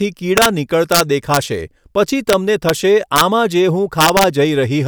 કીડા નીકળતા દેખાશે પછી તમને થશે આમાં જે હું ખાવા જઈ રહી